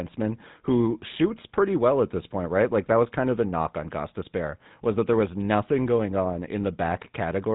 defenseman who shoots pretty well at this point, right? Like that was kind of the knock on Gostisbehere was that there was nothing going on in the back categories.